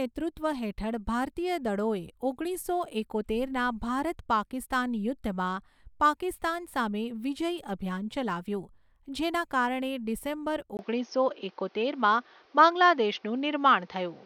નેતૃત્વ હેઠળ, ભારતીય દળોએ ઓગણીસસો ઈકોતેરના ભારત પાકિસ્તાન યુદ્ધમાં પાકિસ્તાન સામે વિજયી અભિયાન ચલાવ્યું, જેના કારણે ડિસેમ્બર ઓગણીસસો ઈકોતેરમાં બાંગ્લાદેશનું નિર્માણ થયું.